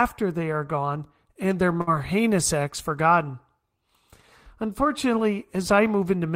after they are gone and their more heinous acts forgotten. Unfortunately, as I move into